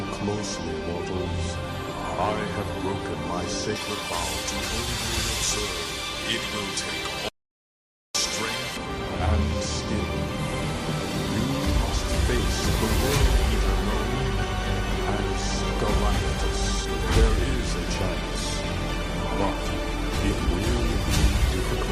closely, mortals. I have broken my sacred vow to only observe it will take.